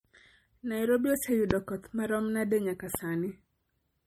Nairobi oseyudo koth marom nade nyaka sani